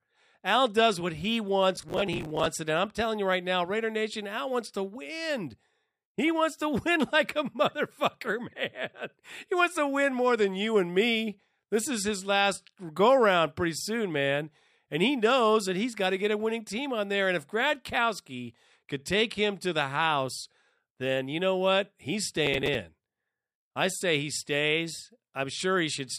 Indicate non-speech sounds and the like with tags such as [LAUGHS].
Al does what he wants when he wants it. And I'm telling you right now, Raider Nation, Al wants to win. He wants to win [LAUGHS] like a motherfucker, man. He wants to win more than you and me. This is his last go round pretty soon, man. And he knows that he's got to get a winning team on there. And if Gradkowski could take him to the house, then you know what? He's staying in. I say he stays. I'm sure he should